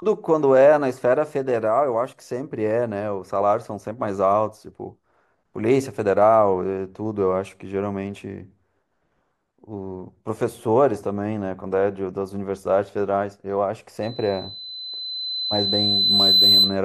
tudo quando é na esfera federal, eu acho que sempre é, né? Os salários são sempre mais altos, tipo, Polícia Federal, eh, tudo, eu acho que geralmente o- professores também, né? Quando é de- das universidades federais, eu acho que sempre é mais bem, mais bem remunerado